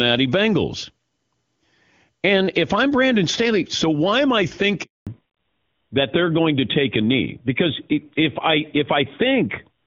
Bengals. And if I'm Brandon Staley, so why am I thinking that they're going to take a knee? Because if I if I think